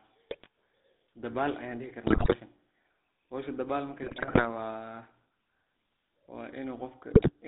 dabaal ayan dihi karna howshan, howsha dabaal markey tahana wainu qofka